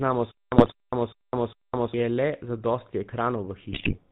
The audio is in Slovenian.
znamo je le zadosti ekranov v hiši.